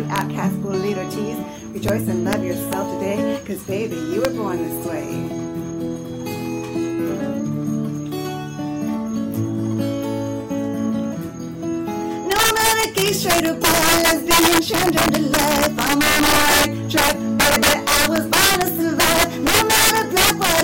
outcast, bullied or teased, Rejoice and love yourself today, cause baby, you were born this way. straight or bi, lesbian, transgender life. I'm on the right track, baby. I was born to survive. No matter what